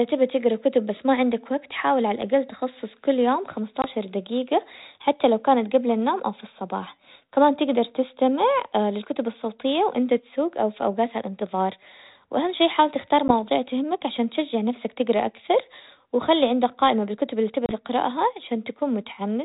تبي تقرا كتب بس ما عندك وقت حاول على الاقل تخصص كل يوم خمسةعشر دقيقة حتى لو كانت قبل النوم او في الصباح، كمان تقدر تستمع للكتب الصوتية وانت تسوق او في اوقات الانتظار، واهم شي حاول تختار مواضيع تهمك عشان تشجع نفسك تقرا اكثر، عندك قائمة بالكتب اللي تبي تقرأها عشان تكون متحمس،